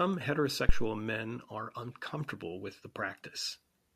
heterosexual men are uncomfortable with the practice.